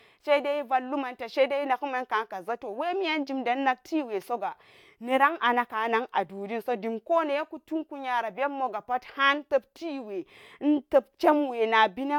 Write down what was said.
sai de evallumanle penan ka kaza kone koton konyara pat han intep tewe intep temwe ma penan